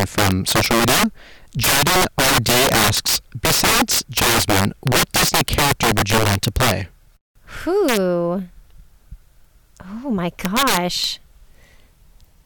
from social media. Jaden RD asks, besides Jasmine, what Disney character would you want to play? Who? Oh my gosh.